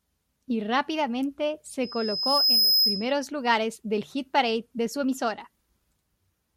Y rápidamente se colocó en los primeros lugares del ‘hit parade’ de su emisora.